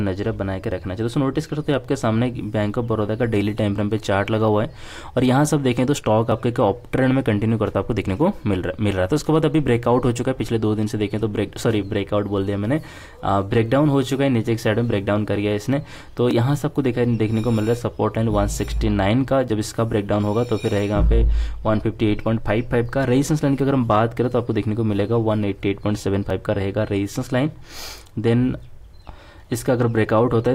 नजरें बना के रखना चाहिए तो दोस्तों नोटिस कर सकते हैं आपके सामने बैंक ऑफ बड़ौदा का डेली टाइम फ्रेम पे चार्ट लगा हुआ है और यहाँ सब देखें तो स्टॉक आपके के ऑप ट्रेंड में कंटिन्यू करता आपको देखने को मिल रहा मिल रहा था तो उसके बाद अभी ब्रेकआउट हो चुका है पिछले दो दिन से देखें तो ब्रेक सॉरी ब्रेकआउट बोल दिया मैंने ब्रेकडाउन हो चुका है नीचे एक साइड में ब्रेकडाउन कर गया इसने तो यहाँ सबको देखा देखने को मिल रहा है सपोर्ट लाइन वन का जब इसका ब्रेकडाउन होगा तो फिर रहेगा यहाँ पे वन का रईसेंस लाइन की अगर हम बात करें तो आपको देखने को मिलेगा वन 1.75 का रहेगा रेजिस्टेंस लाइन देन इसका अगर ब्रेकआउट होता है